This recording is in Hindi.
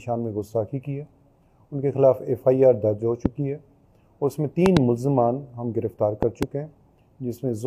शान में गुस्साखी की है उनके खिलाफ एफ़ आई आर दर्ज हो चुकी है और उसमें तीन मुलजमान हम गिरफ़्तार कर चुके हैं जिसमें